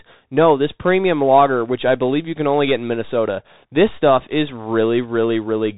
No, this premium lager, which I believe you can only get in Minnesota, this stuff is really, really, really